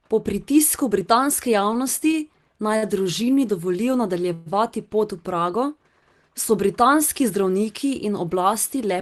Po pritisku britanske javnosti, naj družini dovolijo nadaljevati pot v Prago, so britanski zdravniki in oblasti le